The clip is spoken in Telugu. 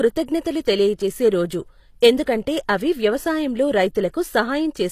కృతజ్ఞతలు తెలియజేసే రోజు, ఎందుకంటే అవి వ్యవసాయంలో రైతులకు సహాయం